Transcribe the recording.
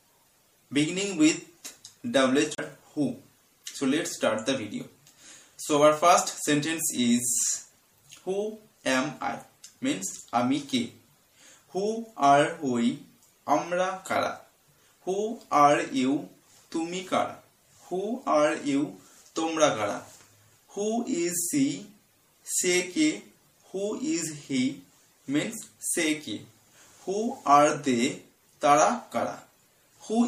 beginning with wh word who so let's start the video so our first sentence is who am i means ami ke who are we amra kara who are you tumi kara who are you tomra kara who is she say ke who is he means say ke who are they তারা কারা হু